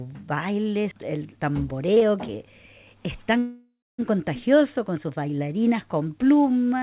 bailes, el tamboreo que es tan contagioso con sus bailarinas con plumas